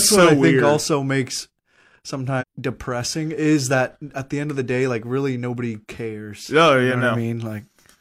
so what I weird. think also makes sometimes depressing is that at the end of the day, like really nobody cares. Oh yeah, you know no. I mean like.